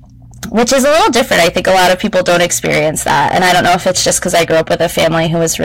Which is a little different. I think a lot of people don't experience that, and I don't know if it's just because I grew up with a family who was